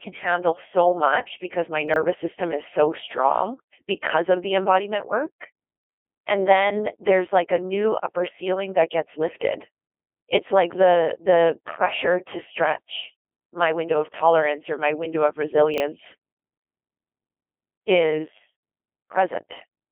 can handle so much because my nervous system is so strong because of the embodiment work. And then there's like a new upper ceiling that gets lifted it's like the the pressure to stretch my window of tolerance or my window of resilience is present.